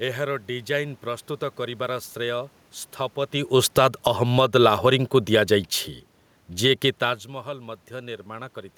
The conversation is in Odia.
ଏହାର ଡିଜାଇନ୍ ପ୍ରସ୍ତୁତ କରିବାର ଶ୍ରେୟ ସ୍ଥପତି ଉସ୍ତାଦ ଅହମ୍ମଦ ଲାହୋରୀଙ୍କୁ ଦିଆଯାଇଛି, ଯିଏକି ତାଜମହଲ ମଧ୍ୟ ନିର୍ମାଣ କରିଥିଲେ